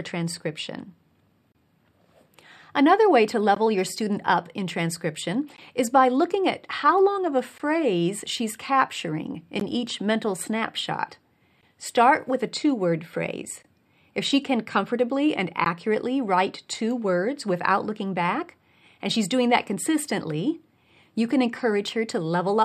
transcription. Another way to level your student up in transcription is by looking at how long of a phrase she's capturing in each mental snapshot. Start with a two word phrase. If she can comfortably and accurately write two words without looking back, and she's doing that consistently, you can encourage her to level